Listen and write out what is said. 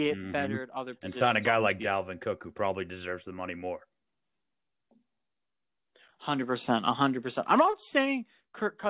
get mm-hmm. better at other positions. And sign a guy like field. Dalvin Cook, who probably deserves the money more. 100%. 100%. I'm not saying Kirk